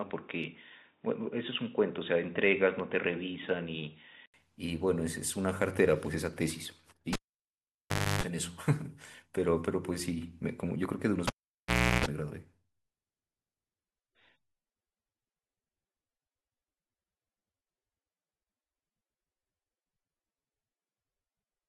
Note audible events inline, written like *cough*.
porque, bueno, eso es un cuento, o sea, entregas, no te revisan y, y bueno, es, es una jartera, pues esa tesis. Y en eso, *laughs* pero, pero pues sí, me- como, yo creo que de unos me gradué.